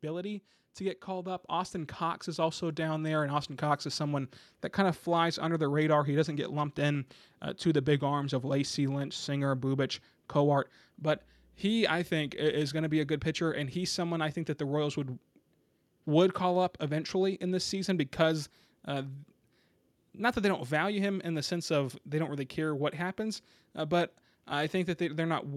to get called up. Austin Cox is also down there, and Austin Cox is someone that kind of flies under the radar. He doesn't get lumped in uh, to the big arms of Lacy Lynch, Singer, Bubic, Kowar. But he I think is going to be a good pitcher, and he's someone I think that the Royals would would call up eventually in this season because uh, not that they don't value him in the sense of they don't really care what happens, uh, but I think that they, are not